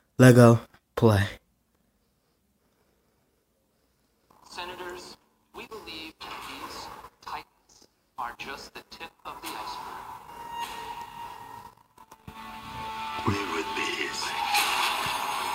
Lego play. just the tip of the iceberg. We would be his.